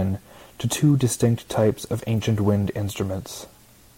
to two distinct types of ancient wind instruments.